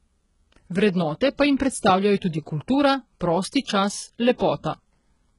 Vrednote pa jim predstavljajo tudi kultura, prosti čas, lepota.